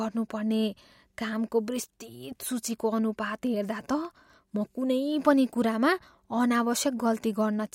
गर्नुपर्ने कामको विस्तृत सूचीको अनुपात हेर्दा त म कुनै पनि कुरामा अनावश्यक गल्ती गर्न